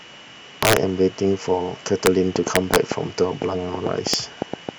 I am waiting for Caitlin to come back from Telok Blangah Rise